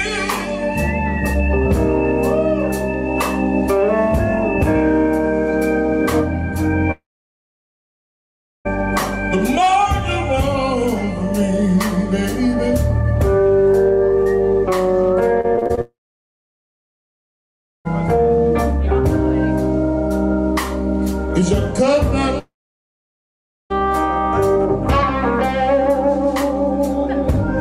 is a cup not